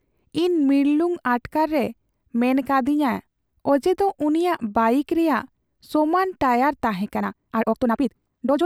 ᱤᱧ ᱢᱤᱨᱞᱩᱝ ᱟᱴᱠᱟᱨ ᱨᱮ ᱢᱮᱱ ᱠᱟᱣᱫᱤᱧᱟ ᱚᱡᱮᱫᱚ ᱩᱱᱤᱭᱟᱜ ᱵᱟᱭᱤᱠ ᱨᱮᱭᱟᱜ ᱥᱚᱢᱟᱱ ᱴᱟᱭᱟᱨ ᱛᱟᱦᱮᱸ ᱠᱟᱱᱟ ᱟᱨ ᱚᱠᱛᱚ ᱱᱟᱹᱯᱤᱛ ᱰᱳᱡᱳᱨᱮ